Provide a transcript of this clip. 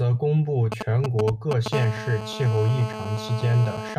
责公布全国各县市气候异常期间的